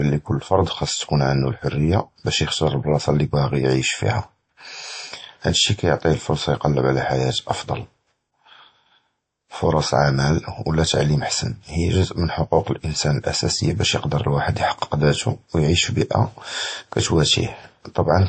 בְּלִי כּוּלּ פָּרְד חַאס תִּקוּן עַנְדּוֹ הַחֻרִיָּה בַּשּׁ תִּחְתַר הַבְּלַאסָה לִי בָּאגִי עַיִּיש פִיהָ, הַדָּא שִׁי כִּיַּעְטִינָא אִלְפוּרְסָה יְקַלֵּב עַל חַיַּאת אַפְסַן, פֻּרס עֻמַּל וְלָא תַּעְלִים אַחְסַן, הִי חֵ'זְء מִן חֻקּוּק הָאָדָם הַאַסָּאסִיָּה בַּשּׁ תְּקַדֵּר וַחְד יַחְקִּיק דִיָּאלו וְיַעִיש בִּבִּיְאָה כִּתְוַאתִיהּ, טַבְעָאן